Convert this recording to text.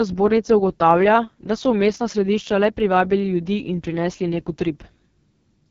zbornice ugotavlja, da so v mestna središča le privabili ljudi in prinesli nek utrip.